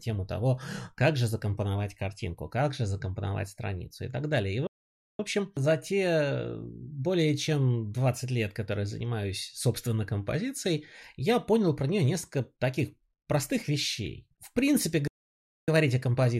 тему того, как же закомпоновать картинку, как же закомпоновать страницу и так далее. И, в общем, за те более чем 20 лет, которые занимаюсь, собственно, композицией, я понял про нее несколько таких простых вещей в принципе, говорить о композиции